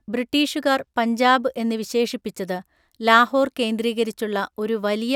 ബ്രിട്ടീഷുകാർ പഞ്ചാബ് എന്ന് വിശേഷിപ്പിച്ചത് ലാഹോർ കേന്ദ്രീകരിച്ചുള്ള ഒരു വലിയ